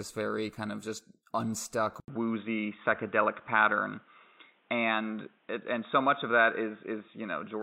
this very kind of just unstuck, woozy, psychedelic pattern. And it, and so much of that is is you know George